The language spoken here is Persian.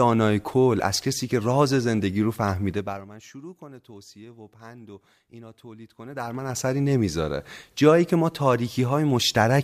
دانای کل از کسی که راز زندگی رو فهمیده برای من شروع کنه توصیه و پند و اینا تولید کنه در من اثری نمیذاره جایی که ما تاریکی های مشترکی